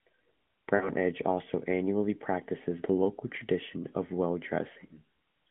Brown Edge also annually practices the local tradition of well dressing.